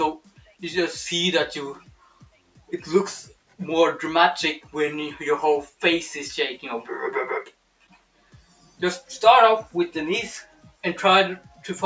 So you just see that you, it looks more dramatic when your whole face is shaking. Just start off with the knees and try to